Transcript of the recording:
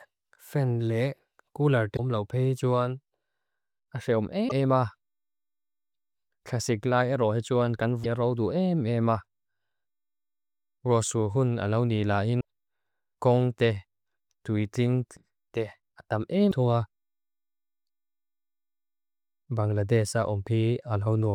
fen le, gularte om laupe hyi joan ashe om eema. Kasik la ero hyi joan ganvun arodu eem eema. Ruasul hun alaw ni laen gong te, tuiting te, atam eem thua. Bangladesa om pi alaw nuom